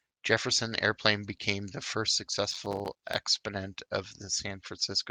Jefferson Airplane became the first successful exponent of the San Francisco